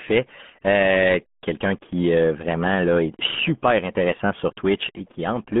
fait. Euh, quelqu'un qui euh, vraiment là, est super intéressant sur Twitch et qui en